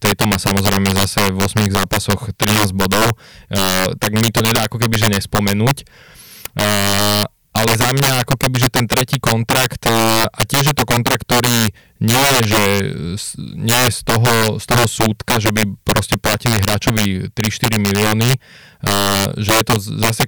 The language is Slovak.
tejto má samozrejme zase v 8 zápasoch 13 bodov, tak mi to nedá ako keby že nespomenúť. Eh, ale za mňa ako keby, že ten tretí kontrakt eh, a tiež je to kontrakt, ktorý nie je, že nie je z toho, z toho súdka, že by proste platili hráčovi 3-4 milióny, eh, že je to zase